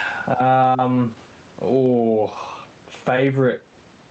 Um, oh, favorite.